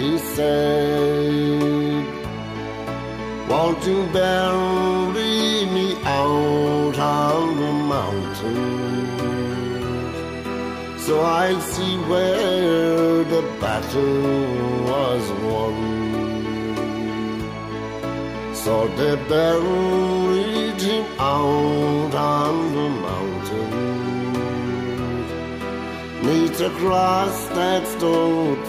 he said called to bury me out on the mountain, So i will see where the battle was won So they buried him out on the mountain, Neath a cross that stood